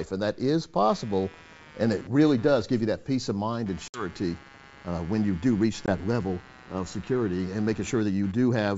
And that is possible and it really does give you that peace of mind and surety uh, when you do reach that level of security and making sure that you do have